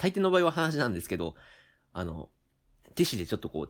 大抵の場合は鼻血なんですけど、あの、ティッシュでちょっとこう、